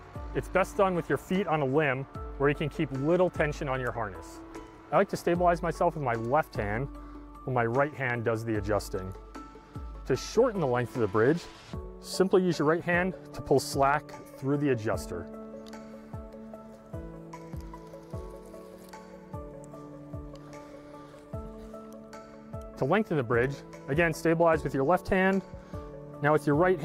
it's best done with your feet on a limb where you can keep little tension on your harness. I like to stabilize myself with my left hand while my right hand does the adjusting. To shorten the length of the bridge, simply use your right hand to pull slack through the adjuster. To lengthen the bridge, again, stabilize with your left hand now with your right